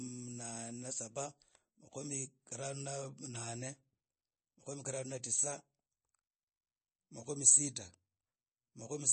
na bisasaba makhomi kharano na munane mamkom kharano na titsa makhomi sita. Makhomi